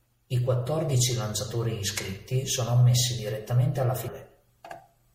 I quattordici lanciatori iscritti sono ammessi direttamente alla finale.